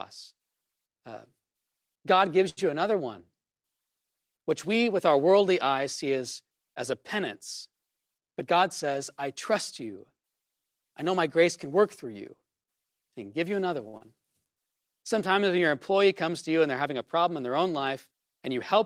cross. Uh, God gives you another one which we with our worldly eyes see as, as a penance. But God says, I trust you. I know my grace can work through you and give you another one. Sometimes when your employee comes to you and they're having a problem in their own life and you help